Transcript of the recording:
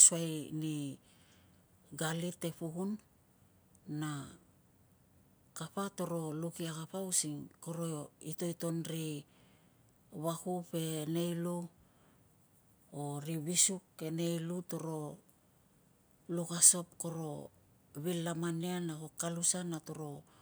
suai ni galit e pukun na kapa toro luk ia kapa using koro itoiton ri vakup e nei lu, o ri visuuk e nei lu toro luk a sop kor vil laman nia na ko kalusan a toro